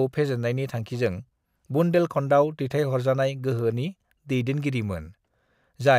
फेजेननायनि थांखिजों बुंदेलखंडाव दैथायहरजानाय गोहोनि दैदेनगिरिमोन,